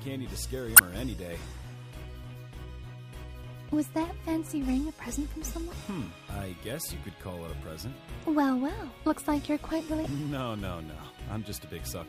candy to scary armor any day. Was that fancy ring a present from someone? Hmm, I guess you could call it a present. Well, well, looks like you're quite the No, no, no. I'm just a big sucker.